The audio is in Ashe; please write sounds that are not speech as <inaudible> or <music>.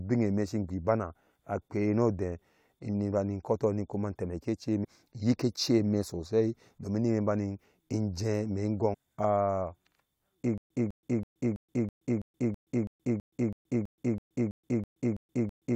bennge me si ghibana kpei nuɔdeh ni bani kɔtɔɔ kuma ni temekɛɛ cɛmɛ yikɛ cɛmɛ sosai domin ni bani ŋje mɛghong <hesitation> igau